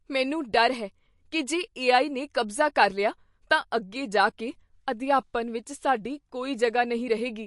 ਮੈਨੂੰ ਡਰ ਹੈ ਕੀ ਜੇ ਏ.ਆਈ. ਨੇ ਕਬਜ਼ਾ ਕਰ ਲਿਆ ਤਾਂ ਅੱਗੇ ਜਾ ਕੇ ਅਧਿਆਪਨ ਵਿੱਚ ਸਾਡੀ ਕੋਈ ਜਗ੍ਹਾ ਨਹੀਂ ਰਹੇਗੀ।